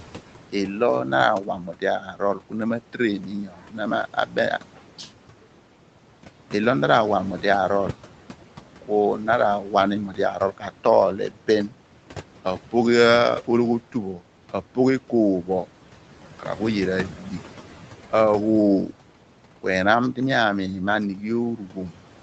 Ilo na ra wa mo odi arol ku na ma aakonom ni nyodi ku na ra wa mo odi arol k'atol li bin apogh ologh wju pho, apogh eekool pho, okaraph oye ra/digh. aghoogh ku ehnam di mi amiin mo asighe orughom